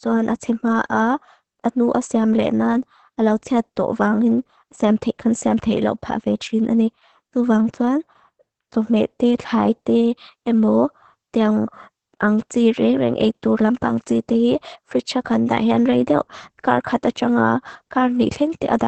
duan a tekan pang a, at nu a siam lei nan, a lau tiad do vang seam tekan seam tekan lau pa ve trin an ni. Nu vang duan, joh me te, trai te, emo, diang ang tiri reng e dur lampang tiri tehi, fridge kan da hi an lei deo. Kar kata jang a, kar mi ling te a da